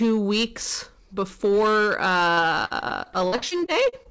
weeks before uh, election day.